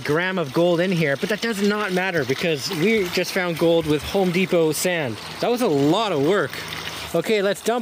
gram of gold in here, but that does not matter because we just found gold with Home Depot sand. That was a lot of work. Okay, let's dump